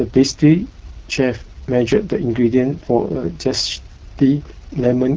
pastry chef measured the ingredients for a zesty lemon